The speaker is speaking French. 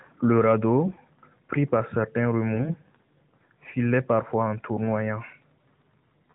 Le radeau, pris par certains remous, filait parfois en tournoyant.